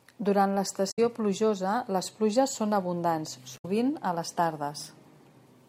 Durant l'estació plujosa, les pluges són abundants, sovint a les tardes.